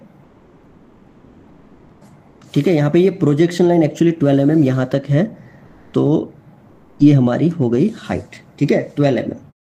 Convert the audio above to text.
ठीक है यहाँ पे ये projection line actually 12 M mm यहाँ तक है तो ये हमारी हो गई हाइट ठीक है 12 एम mm.